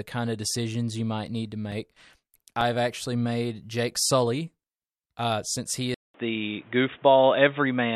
kind of decisions you might need to make, I've actually made Jake Sully, uh, since he is the goofball everyman,